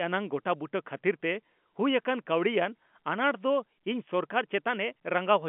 ᱟᱱᱟᱜ ᱜᱚᱴᱟᱵᱩᱴᱟᱹ ᱠᱷᱟᱹᱛᱤᱨ ᱛᱮ ᱦᱩᱭ ᱟᱠᱟᱱ ᱠᱟᱹᱣᱰᱤᱭᱟᱱ ᱟᱱᱟᱴ ᱫᱚ ᱤᱧ ᱥᱚᱨᱠᱟᱨ ᱪᱮᱛᱟᱱᱮ ᱨᱟᱸᱜᱟᱣ